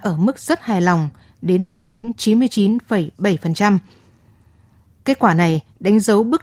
ở mức rất hài lòng đến 99,7% Kết quả này đánh dấu bước